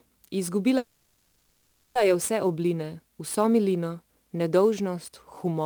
izgubila je vse obline, vso milino, nedolžnost, humor